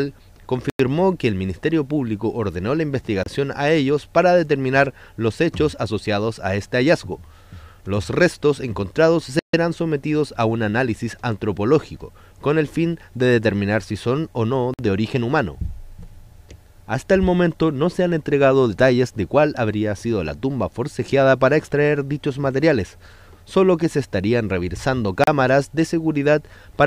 confirmó que el Ministerio Público ordenó la investigación a ellos para determinar los hechos asociados a este hallazgo. Los restos encontrados serán sometidos a un análisis antropológico, con el fin de determinar si son o no de origen humano. Hasta el momento no se han entregado detalles de cuál habría sido la tumba forcejeada para extraer dichos materiales, solo que se estarían revisando cámaras de seguridad